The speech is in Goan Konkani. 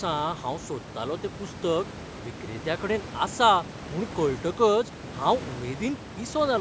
हांव सोदतालों तें पुस्तक विक्रेत्याकडेन आसा म्हूण कळटकच हांव उमेदीन पिसो जालों